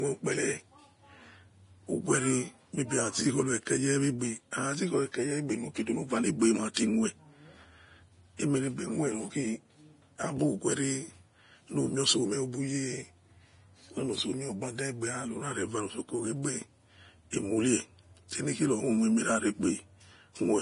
moiukpere ugwere maybe azikho reke yewegbe akhazikoreke yewebe nuchioware ukafidono egbematimoi emeregbemoirokhi abuguere numio some webuyeh onosome ogbadaegbeya utsoko egbe ewore senikiro umoi meraregebe mue,